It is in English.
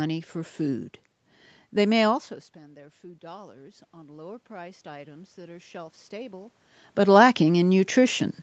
money for food. They may also spend their food dollars on lower priced items that are shelf stable but lacking in nutrition.